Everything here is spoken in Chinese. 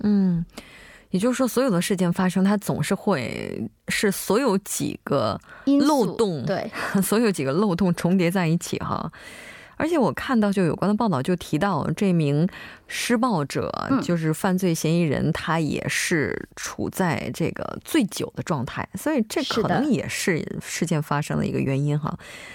嗯，也就是说，所有的事件发生，它总是会是所有几个漏洞对，所有几个漏洞重叠在一起哈。而且我看到就有关的报道就提到这名施暴者就是犯罪嫌疑人，他也是处在这个醉酒的状态，所以这可能也是事件发生的一个原因哈。